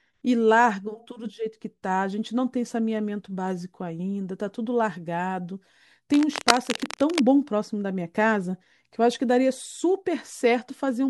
E largam tudo do jeito que tá. A gente não tem saneamento básico ainda, tá tudo largado. Tem um espaço aqui tão bom próximo da minha casa que eu acho que daria super certo fazer um